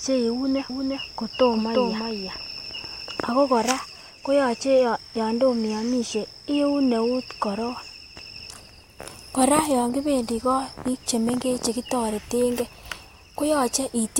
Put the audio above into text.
ioune kotomo I am ako Koraa koyoche yon tomo iomishe iun neut korong. Koraa yon kopendii korik chemengech chekitoretengee koyoche